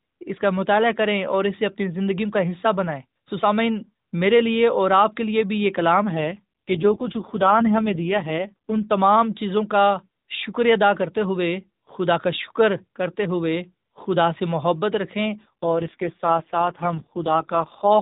اس کا مطالعہ کریں اور اسے اپنی زندگیوں کا حصہ بنائیں سامعین میرے لیے اور آپ کے لیے بھی یہ کلام ہے کہ جو کچھ خدا نے ہمیں دیا ہے ان تمام چیزوں کا شکریہ ادا کرتے ہوئے خدا کا شکر کرتے ہوئے خدا سے محبت رکھیں اور اس کے ساتھ ساتھ ہم خدا کا خوف